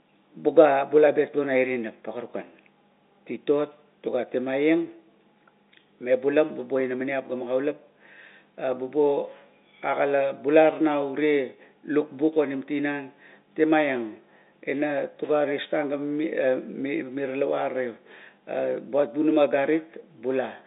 bula betbuong na ire nap pa karukan. Titot tuga temaieng mebulam bubuo inamaniap ga magaulap abubuo agula bular naurie lukbuk onim tinan. Temaieng toga ina ties tang ga mimi, ga mirala garero buat bunama agarit. Bula,